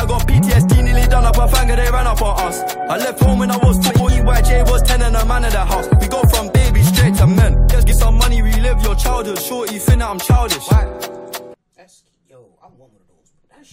I got PTSD, nearly done up a fanga, they ran up on us. I left home when I was 14, YJ was 10 and a man in the house. We go from baby straight to men. Get some money, relive your childhood. Shorty, think that I'm childish. Why? That's, yo, I am one of those. That